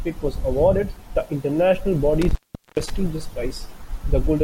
It was awarded the International body's prestigious prize, the Golden